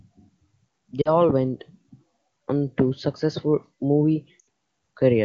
They went on to successful movie careers.